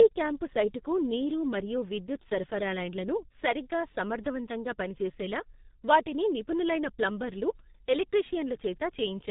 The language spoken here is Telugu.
క్యాంపు సైటుకు నీరు మరియు విద్యుత్ సరఫరా లైన్లను సరిగ్గా సమర్థతవంతంగా పని చేసేలా వాటిని నిపుణులైన ప్లంబర్లు, ఎలక్ట్రీషియన్లు చేత చేయించండి.